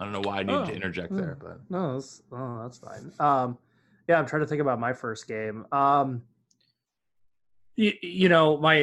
I don't know why I need oh, to interject yeah. Hmm. there, but no, that's, oh, that's fine. Um, yeah, I'm trying to think about my first game. Um, you, you know, my